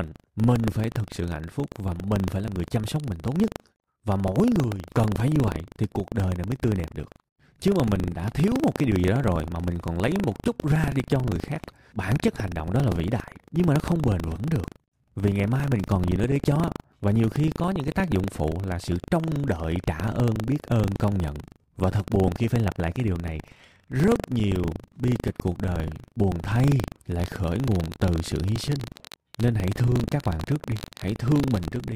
mình mình phải thực sự hạnh phúc và mình phải là người chăm sóc mình tốt nhất và mỗi người cần phải như vậy thì cuộc đời này mới tươi đẹp được chứ mà mình đã thiếu một cái điều gì đó rồi mà mình còn lấy một chút ra đi cho người khác bản chất hành động đó là vĩ đại nhưng mà nó không bền vững được vì ngày mai mình còn gì nữa để cho và nhiều khi có những cái tác dụng phụ là sự trông đợi trả ơn biết ơn công nhận và thật buồn khi phải lặp lại cái điều này rất nhiều bi kịch cuộc đời buồn thay lại khởi nguồn từ sự hy sinh nên hãy thương các bạn trước đi hãy thương mình trước đi